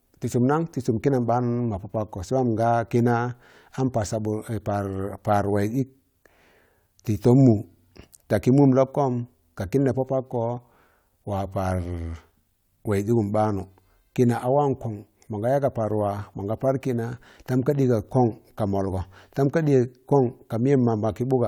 tị sụm nan? tị sụm kịnam baan mọ pọ pakkọ, sẹ waam n'ga kịna an paar sabụr paar waịz ịk tị tọm mụ, takị mụm lọkkọm, ka kịn nẹ pọ pakkọ wa paar waịz ịgụm baanụ kịna a wam kọng mọ ga ya ga par wa, mọn ga par kịna tam ka ɗịga kọng ka mọlgọ, tam ka ɗịyẹ kọn ka mịyẹm mamba kị bụga,